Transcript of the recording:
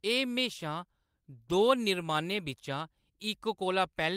एह्‌‌ म्हेशां दो निर्माणें बिच्चा इक कोला पैह्‌‌‌लें